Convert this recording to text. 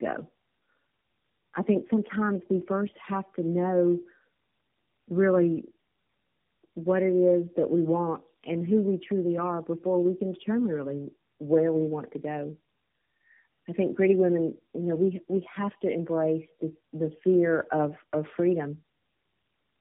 go? I think sometimes we first have to know really what it is that we want and who we truly are before we can determine really where we want to go. I think gritty women, you know, we we have to embrace this the fear of of freedom.